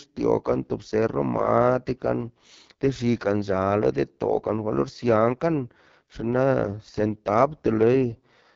xtion kan tob cerro martikan tellikan lla ləld tokan kolor siankan xnaꞌ centav to lei